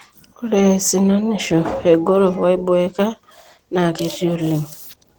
Ore aisinanisho, egoro waiboeka na ketii oleng.